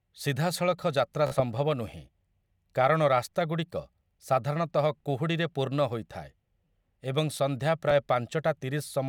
ସିଧାସଳଖ ଯାତ୍ରା ସମ୍ଭବ ନୁହେଁ କାରଣ ରାସ୍ତାଗୁଡ଼ିକ ସାଧାରଣତଃ କୁହୁଡ଼ିରେ ପୂର୍ଣ୍ଣ ହୋଇଥାଏ ଏବଂ ସନ୍ଧ୍ୟା ପ୍ରାୟ ପାଞ୍ଚଟା ତିରିଶ